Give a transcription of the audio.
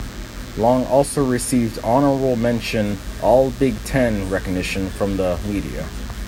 Long also received honorable mention All-Big Ten recognition from the media.